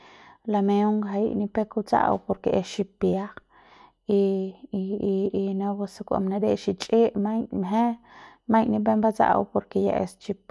lameung ngjai ni pep kutsa'au por ke es xipia y y y y napu se kua manadets xich'i maiñ mje maiñ ni pep batsa'au por ke ya es xipia